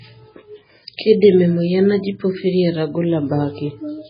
kindim emoyian naaji porphria atagolo ebaaki.